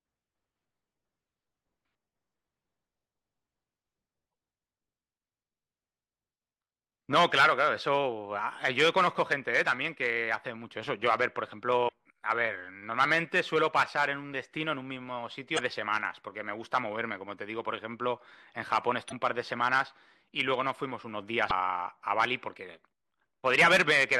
No, claro, claro, eso. ah, Yo conozco gente, eh, también que hace mucho eso. Yo, a ver, por ejemplo, a ver, normalmente suelo pasar en un destino, en un mismo sitio, de semanas, porque me gusta moverme. Como te digo, por ejemplo, en Japón estuve un par de semanas y luego nos fuimos unos días a, a Bali porque podría haberme